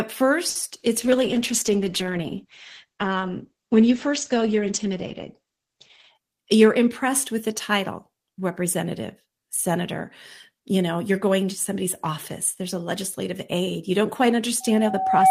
at first it's really interesting the journey um, when you first go you're intimidated you're impressed with the title representative senator you know you're going to somebody's office there's a legislative aide you don't quite understand how the process